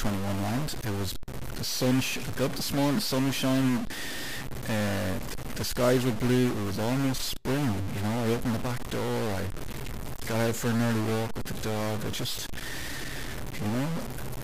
2021 land. It was the sun. Sh- I got up this morning. The sun was shining. Uh, the skies were blue. It was almost spring. You know, I opened the back door. I got out for an early walk with the dog. I just, you know,